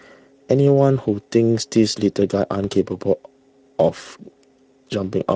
anyone who thinks these little guys aren't capable of jumping